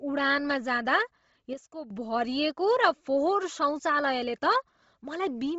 उडानमा जाँदा यसको भरिएको र फोहोर शौचालयले त मलाई